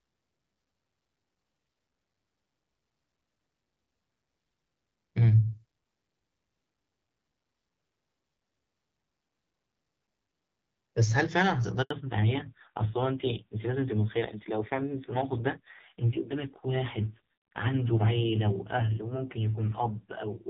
امم بس هل فعلا هتقدري اصلا تعمليها اصل هو انت انت لازم تبقي متخيله انت لو فعلا في الموقف ده انت قدامك واحد عنده عيله واهل وممكن يكون اب او